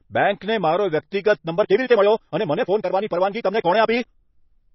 બેંકને મારો વ્યક્તિગત નંબર કેવી રીતે મળ્યો અને મને ફોન કરવાની પરવાનગી તમને કોણે આપી?